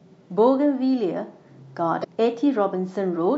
Bougainvillea Garden eighty Robinson Road